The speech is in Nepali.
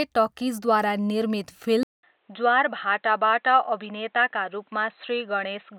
टकिजद्वारा निर्मित फिल्म ज्वार भाटाबाट अभिनेताका रूपमा श्रीगणेश